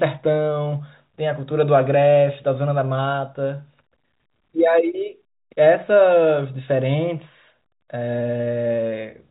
sertão, tem a cultura do agreste, da zona da mata. E aí, essas diferentes, eh,